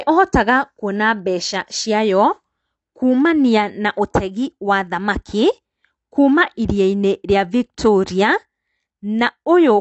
ũhotaga kũona mbeca ciayo kũmania na ũtegĩ wa thamaki kũma ĩrĩa-inĩ rĩa Victoria na ũyũ